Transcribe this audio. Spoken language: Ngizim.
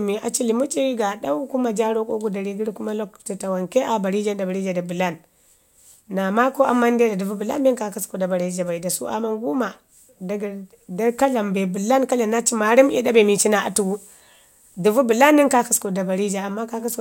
mii aci ləma ci gaaɗau kuma ja roƙo gu dari gəri kuma lakutu tamanke aa bari jan da bari jada bəlan naa maakau amman da dəuu bəlan bin kaa kasku da bare ja bai dasu aaman guuma da ka dlami be bəlan ka dlami naa ci maarən iiɗa be mii ci naa atu gu. Dəvu bəlan nən kaakasku da bare ja amman kaakasku